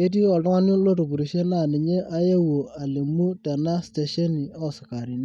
ketii oltungani lotupurishe naa ninye ayeuo alimu tena steshen osikari